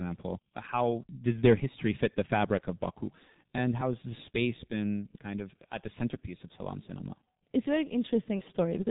example? How does their history fit the fabric of Baku? And how has this space been kind of at the centerpiece of Salam Cinema? It's a very interesting story because